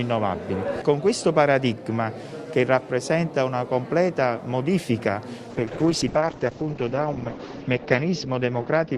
rinnovabili. Con questo paradigma che rappresenta una completa modifica per cui si parte appunto da un meccanismo democratico